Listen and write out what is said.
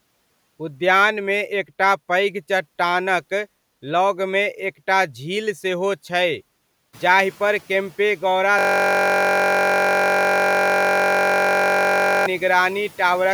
उद्यानमे एकटा पैघ चट्टानक लगमे एकटा झील सेहो छै जाहिपर केम्पेगौड़ा निगरानी टावरक